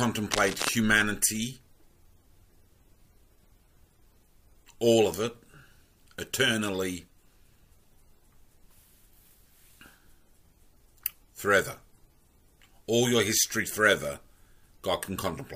contemplate humanity, all of it, eternally forever. All your history forever, God can contemplate.